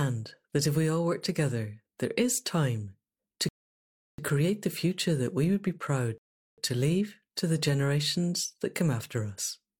and that if we all work together, there is time to create the future that we would be proud to leave to the generations that come after us.